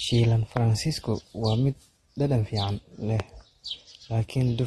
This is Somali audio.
Shiilan Faransiisku waa mid dhadhan fiican leh laakiin